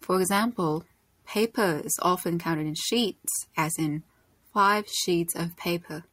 For example, "paper" is often counted in "sheets" as in "five sheets of paper".